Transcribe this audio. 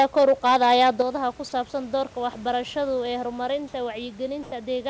kor u qaadaya doodaha ku saabsan doorka waxbarashadu ee horumarinta wacyigelinta